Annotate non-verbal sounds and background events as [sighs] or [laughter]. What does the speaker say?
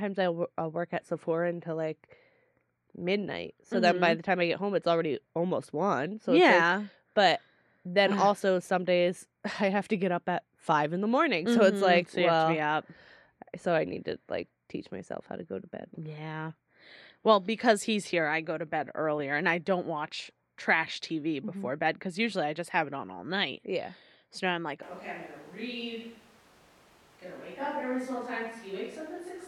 I w- I'll work at Sephora until like midnight. So mm-hmm. then by mm-hmm. the time I get home, it's already almost one. So yeah. Like, but then [sighs] also some days I have to get up at five in the morning. So mm-hmm. it's like, so well, have to be up. So I need to like teach myself how to go to bed. Yeah. Well, because he's here, I go to bed earlier and I don't watch trash TV mm-hmm. before mm-hmm. bed because usually I just have it on all night. Yeah. So now I'm like, okay, I'm gonna read. Gonna wake up at a reasonable time because he wakes up at six